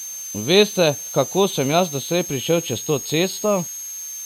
Veste, kako sem jaz doslej prišel čez to cesto?